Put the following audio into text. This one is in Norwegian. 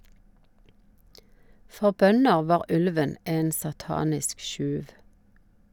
For bønder var ulven en satanisk tjuv.